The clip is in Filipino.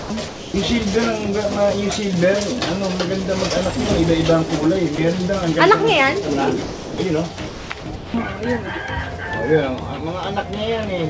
Yung silver, ang, uh, yung silver, ano, maganda mag-anak yun. Iba-iba ang kulay. Meron daw. ang ganda. Anak niya yan? Anak. Ayun o. Oh. Oh, ayun. Oh, ang mga anak niya yan eh.